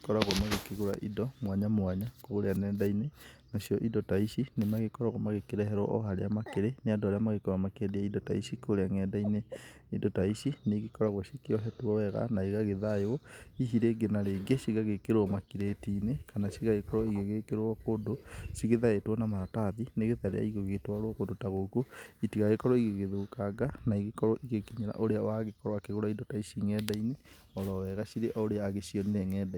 magĩkĩgũra indo mwanya mwanya kũrĩa ndendainĩ nacio indo ta ici nĩmagĩkoragwo magĩkĩreherwo oharĩa makĩrĩ nĩ andũ arĩa magĩkoragwa makĩendia indo ta ici kũrĩa ngendainĩ ,indo ta ici nĩigĩkoragwo ciohetwo weega naigagĩthayo, hihi rĩngĩ na rĩngĩ cigagĩgĩkĩrwa makirĩtinĩ kana cigagĩkorwo cigĩgekĩrwa kũndũ ciohetwe weega na maratathi nĩgetha rĩrĩa igũtwaro kũndũ ta gũkũ itigagĩkorwe igĩthũkanga na igĩkorwo igĩkinyĩra ũrĩa agĩkoro akĩgũra indo ta ici nendainĩ oro weega cirĩo ũrĩa acionire